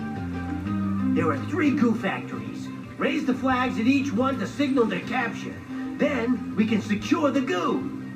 There are three goo factories. Raise the flags at each one to signal the capture. Then we can secure the goo.